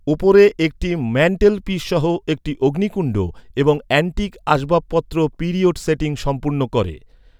উপরে একটি ম্যান্টেলপিস সহ একটি অগ্নিকুণ্ড এবং এন্টিক আসবাবপত্র পিরিয়ড সেটিং সম্পূর্ণ করে।